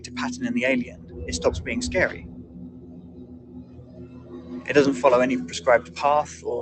a pattern in the alien, it stops being scary. It doesn't follow any prescribed path or